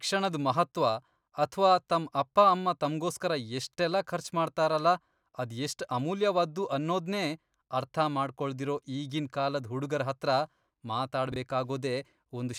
ಶಿಕ್ಷಣದ್ ಮಹತ್ತ್ವ ಅಥ್ವಾ ತಮ್ ಅಪ್ಪ ಅಮ್ಮ ತಮ್ಗೋಸ್ಕರ ಎಷ್ಟೆಲ್ಲ ಖರ್ಚ್ ಮಾಡ್ತಾರಲ ಅದ್ ಎಷ್ಟ್ ಅಮೂಲ್ಯವಾದ್ದು ಅನ್ನೋದ್ನೇ ಅರ್ಥ ಮಾಡ್ಕೊಳ್ದಿರೋ ಈಗಿನ್ ಕಾಲದ್ ಹುಡ್ಗುರ್ ಹತ್ರ ಮಾತಾಡ್ಬೇಕಾಗೋದೇ ಒಂದ್